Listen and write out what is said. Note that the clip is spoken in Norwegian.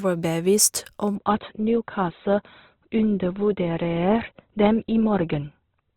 overbevist om at Newcastle undervurderer dem i morgen.